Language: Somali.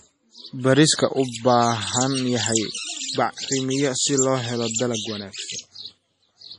Bariiska u baahan yahay bacrimiyo si loo helo dalag wanaagsan.